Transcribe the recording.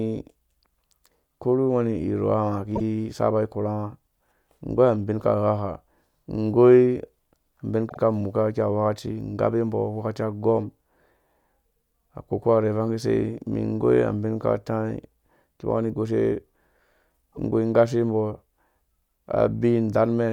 ikurhu ngwerhi irhuwa maha iki isaba ikirhunga inggoi abin aka aghaha inggoi abin aka muka aki awokaci ing gape umbɔ, awakaci aɣm akoko hare ivang hare ivang iki sei umi inggoi abin aka tãĩ akimbɔ aki goshe inggoi inghashe mbɔ abi udan mɛn